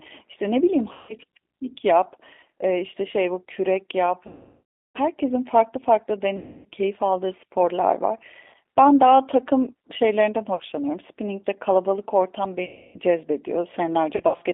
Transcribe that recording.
İşte ne bileyim halekupik yap, e, işte şey bu kürek yap. herkesin farklı farklı denediği, keyif aldığı sporlar var. Ben daha takım şeylerinden hoşlanıyorum. Spinning'de kalabalık ortam cezbediyor. Senelerce basket